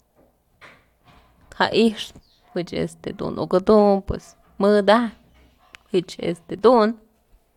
jaix pëch este uk jedun, pues mëdajpyëch este jedun.